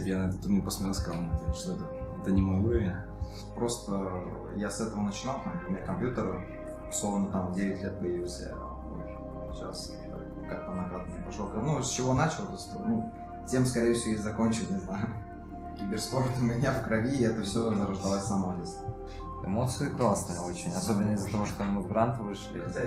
бы я на этот турнир посмотрел, сказал, «Ну, что это, это не мой уровень. Просто я с этого начинал, у меня компьютер, словно там 9 лет появился, сейчас как по накатанной пошел. Ну, с чего начал, то, ну, тем, скорее всего, и закончу. не знаю. Киберспорт у меня в крови, и это все зарождалось само Эмоции классные очень, особенно из-за того, что мы в грант вышли.